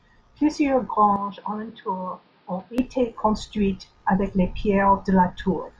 Plusieurs granges alentour ont été construites avec les pierres de la tour.